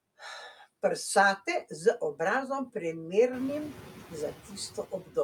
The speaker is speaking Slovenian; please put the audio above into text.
Prsate, z obrazom, primernim za tisto